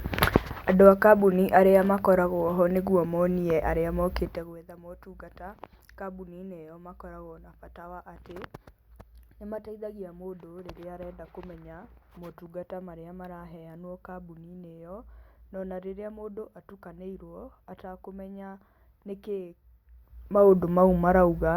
Andũ a kambuni arĩa makoragũo ho nĩgetha monie arĩa mokĩte gwetha motungata kambuni-inĩ ĩyo makoragũo na bata wa atĩ. nĩ mateithagia mũndũ rĩrĩa arenda kũmenya motungata maraheanwo kambuni-inĩ ĩyo. Na ona rĩrĩa mũndũ atukanĩirũo atakũmenya nĩkĩĩ maũndũ mau maroiga,